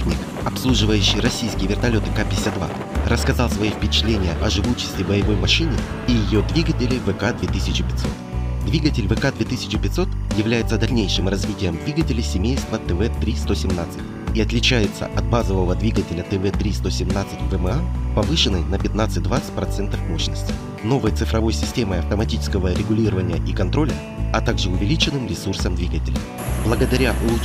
обслуживающий российские вертолеты К-52, рассказал свои впечатления о живучести боевой машины и ее двигателе ВК-2500. Двигатель ВК-2500 является дальнейшим развитием двигателя семейства тв 317 и отличается от базового двигателя тв 317 ВМА повышенной на 15-20% мощности новой цифровой системой автоматического регулирования и контроля, а также увеличенным ресурсом двигателя. Благодаря